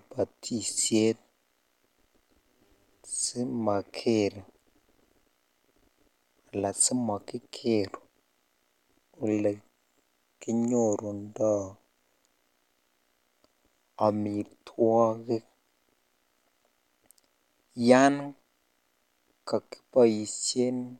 kabotishet simaker alaan simokiker olenyorundo amitwokik yoon kokiboishen